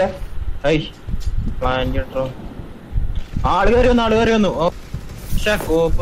വന്നു ആള് വന്നു